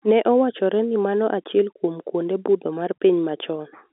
Ne owachore ni mano achiel kuom kwonde budho mar piny machon.